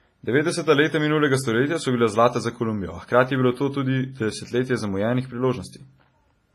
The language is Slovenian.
Devetdeseta leta minulega stoletja so bila zlata za Kolumbijo, a hkrati je bilo to tudi desetletje zamujenih priložnosti.